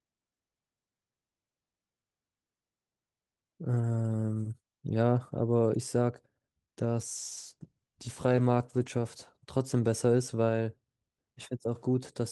Ähm, ja, aber ich sag, dass die freie Marktwirtschaft trotzdem besser ist, weil Ich finde es auch gut, dass